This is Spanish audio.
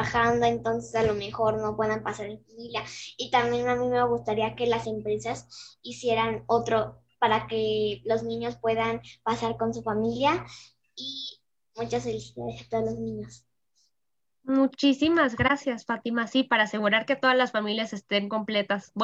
trabajando, entonces a lo mejor no puedan pasar en familia. Y también a mí me gustaría que las empresas hicieran otro para que los niños puedan pasar con su familia. Y muchas felicidades a todos los niños. Muchísimas gracias, Fátima. Sí, para asegurar que todas las familias estén completas,